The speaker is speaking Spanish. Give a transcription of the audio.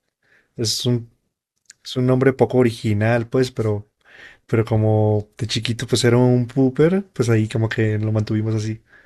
Es un, es un nombre poco original pues, pero, pero como de chiquito pues era un Pooper, pues ahí como que lo mantuvimos así.